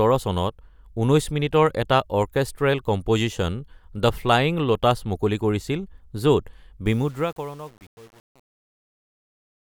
চনত ১৯ মিনিটৰ এটা orchestral composition ‘The Flying Lotus’ মুকলি কৰিছিল, য'ত বিমুদ্ৰাকৰণক বিষয়বস্তু হিচাপে লোৱা হৈছিল।